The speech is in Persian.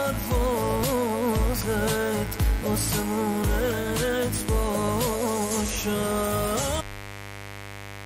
پروازت آسمونت باشم